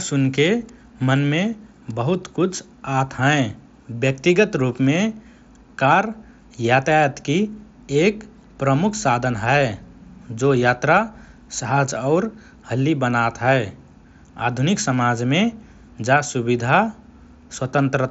सुनके मनमे बहुत कुछ आत हएँ । व्यक्तिगत रुपमे कार यातायातकि एक प्रमुख साधन हए, जो यात्रा सहज और हल्लि बनात हए । आधुनिक समाजमे जा सुविधा स्वतन्त्रता